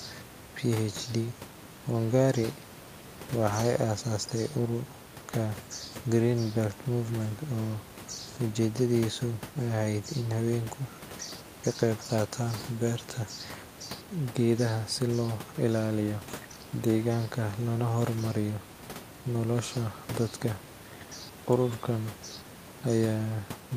PhD. Wangari waxay aasaastay ururka Green Belt Movement oo ujeedadiisu ahayd in haweenku ka qayb qaataan beerta geedaha si loo ilaaliyo deegaanka loona horumariyo nolosha dadka. Ururkan ayaa